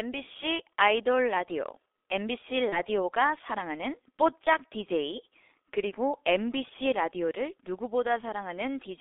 MBC 아이돌 라디오, MBC 라디오가 사랑하는 뽀짝 DJ, 그리고 MBC 라디오를 누구보다 사랑하는